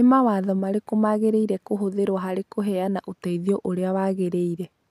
mawatho marĩkũ magĩrĩire kũhũthĩrũo harĩ kũheana ũteithio ũrĩa wagĩrĩire?